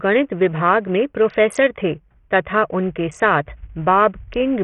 गणित विभाग में प्रोफ़ेसर थे, तथा उनके साथ, बाब किंग